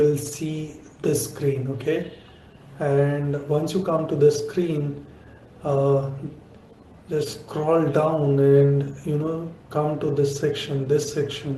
will see this screen okay and once you come to the screen uh, just scroll down and you know come to this section this section